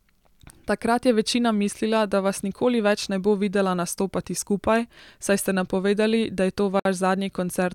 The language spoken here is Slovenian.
Takrat je večina mislila, da vas nikoli več ne bo videla nastopati skupaj, saj ste napovedali, da je to vaš zadnji koncert